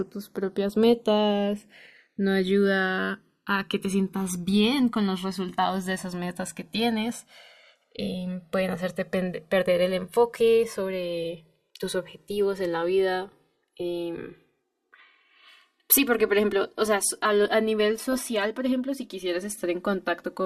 tus propias metas, no ayuda a que te sientas bien con los resultados de esas metas que tienes, em, pueden hacerte pende- perder el enfoque sobre tus objetivos en la vida. em, Sí, porque por ejemplo, o sea, s- al- a, nivel social, por ejemplo, si quisieras estar en contacto con,